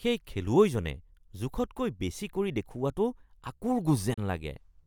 সেই খেলুৱৈজনে জোখতকৈ বেছি কৰি দেখুওৱাটো আঁকোৰগোঁজ যেন লাগে